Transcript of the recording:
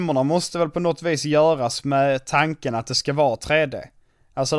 måste väl på något vis göras med tanken att det ska vara 3D. Alltså